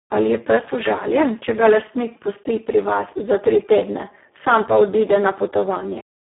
Ali je pes užaljen, če ga lastnik pusti pri vas za tri tedne, sam pa odide na potovanje?